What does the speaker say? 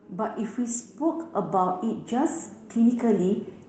but if we spoke about it just clinically